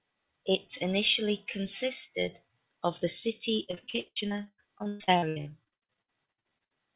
It initially consisted of the City of Kitchener, Ontario.